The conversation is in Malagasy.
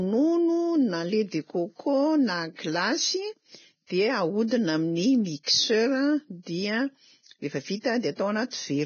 ronono na lait de coco na glasy, de ahodina amin'ny mixeur dia rehefa vita de atao anaty vera.